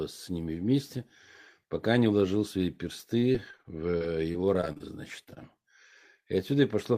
с ними вместе, пока не вложил свои персты в его раны, значит, там. И отсюда и пошла